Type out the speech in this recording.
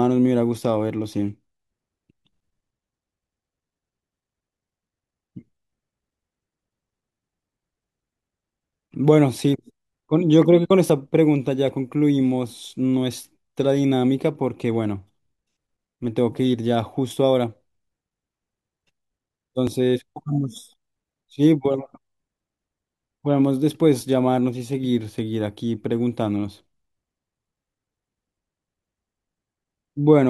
me hubiera gustado verlos, sí. Bueno, sí, con- yo creo que con esta pregunta ya concluimos nuestra dinámica porque, bueno, me tengo que ir ya justo ahora. Entonces, podemos- sí, podemos, podemos después llamarnos y seguir, seguir aquí preguntándonos. Bueno,